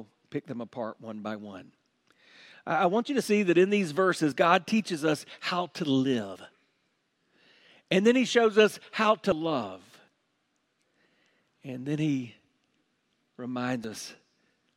pick them apart one by one. I want you to see that in these verses, God teaches us how to live. And then He shows us how to love. And then He reminds us